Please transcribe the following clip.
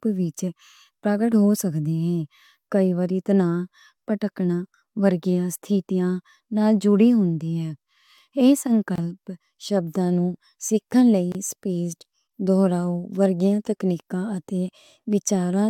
وچ پرگٹ ہو سکدی ہن۔ کئی ورتن، پٹکن، ورگیاں، ستھیتیاں نال جڑی ہوندی ہن۔ اے سنکلپ شبدانوں سکھن لئی سپَشٹ دہراو، ورگیاں، تکنیکاں اتے وچاراں